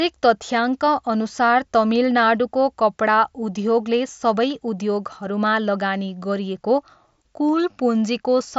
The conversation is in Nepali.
तथ्याङ्कअनुसार तमिलनाडुको कपडा उद्योगले सबै उद्योगहरूमा लगानी गरिएको कुल पुँजीको